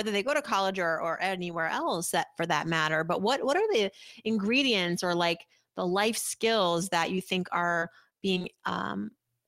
whether they go to college or, or anywhere else that for that matter? But what, what are the ingredients or like the life skills that you think are being um,